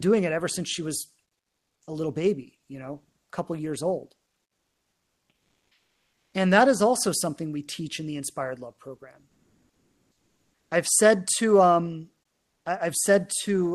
doing it ever since she was a little baby, you know, a couple years old. And that is also something we teach in the Inspired Love program. I've said to um, I've said to